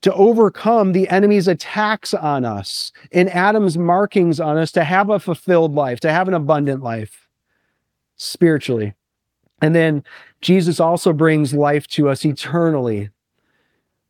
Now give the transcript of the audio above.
to overcome the enemy's attacks on us and Adam's markings on us, to have a fulfilled life, to have an abundant life spiritually. And then Jesus also brings life to us eternally